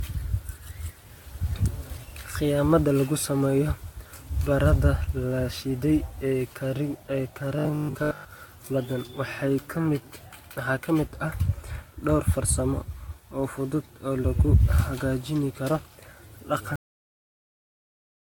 Qiyamada lagu sameeyo barada lashiide, waxaa kamid ah dowr farsamo oo fudud oo lagu hagaajin Karo, waxaa